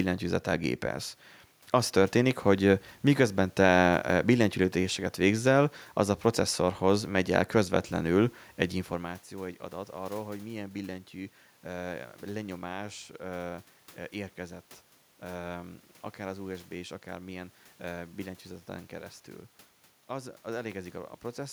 billentyűzetel gépelsz az történik, hogy miközben te billentyűlötéseket végzel, az a processzorhoz megy el közvetlenül egy információ, egy adat arról, hogy milyen billentyű lenyomás érkezett akár az USB és akár milyen billentyűzeten keresztül. Az, az elégezik a